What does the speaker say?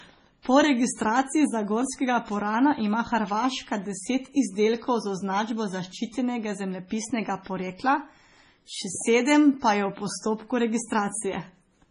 Po registraciji zagorskega purana ima Hrvaška deset izdelkov z označbo zaščitenega zemljepisnega porekla, še sedem pa je v postopku registracije.